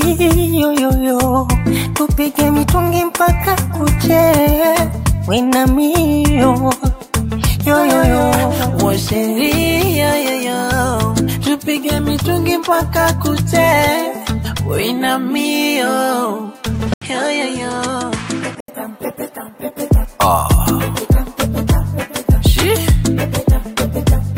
yoyoyo, tupige mitungi mpaka kuche wenamiyo yo, yo, yo. Washeria yo, yo. Tupige mitungi mpaka kute wina mio yo, yo, yo. pepe pepe tam tam pepe tam Ah.